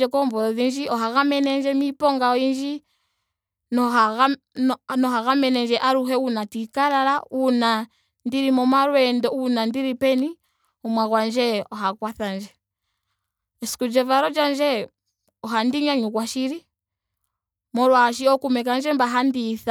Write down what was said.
ndje ko oomvula ondhindji. oha gamenendje miiponga oyindji. noha ga- noha gamenendje aluhe uuna tandi ka lala. uuna ndili momalweendo. uuna ndili peni. Omuwa gwandje oha kwathandje. Esiku lyevalo lyandje ohandi nyanyukwa shili molwaashoka ookume kandje mboka handi